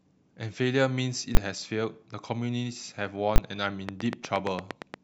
and failure means it has failed the communists have won and I'm in deep trouble